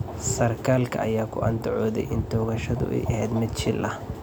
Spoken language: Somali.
Sarkaalka ayaa ku andacooday in toogashadu ay ahayd mid shil ah.